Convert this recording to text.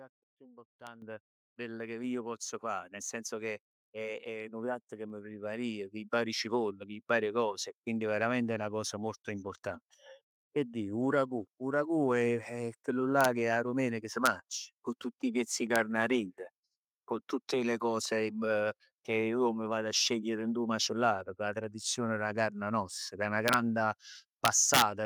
piatto chiù importante, chell cà ij pozz fa, nel senso che è 'nu piatt ca m' prepar ij cu nu par 'e cipoll, nu par 'e cos e quindi veramente è 'na cosa molto importante. Che dì? 'O ragù? 'O ragù è chillullà che 'a domenica s' mang cu tutt 'e piezz 'e carna aint. Cu tutte le cose che che ij m' vag a scegliere dint 'o maellar, cu 'a tradizion dà carna nosta che è 'na granda passata,